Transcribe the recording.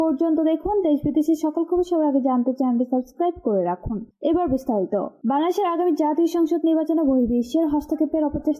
পর্যন্ত দেখুন দেশ বিদেশের সকল খবর সবার আগে জানতে চ্যানেলটি সাবস্ক্রাইব করে রাখুন এবার বিস্তারিত বাংলাদেশের আগামী জাতীয় সংসদ নির্বাচনে বহির্বিশ্বের হস্তক্ষেপের অপচেষ্টা